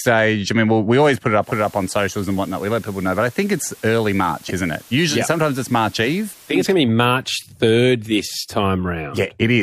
stage. I mean, we'll, we always put it up on socials and whatnot. We let people know, but I think it's early March, isn't it? Usually, yep. sometimes it's March Eve. I, I think, think, it's going to be March 3rd this time round. Yeah, it